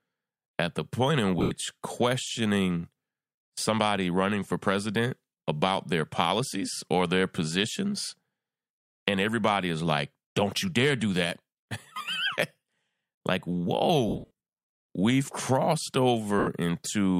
at the point in which questioning somebody running for president about their policies or their positions, and everybody is like, don't you dare do that. like, whoa, we've crossed over into